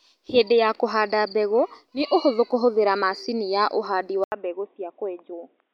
Hĩndĩ ya kũhanda mbegũ, ni ũhũthũ kũhũthĩra macini ya uhandi wa mbegũ cia kwenjwo